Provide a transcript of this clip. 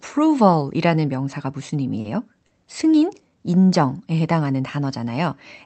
approval이라는 명사가 무슨 의미예요? 승인, 인정에 해당하는 단어잖아요.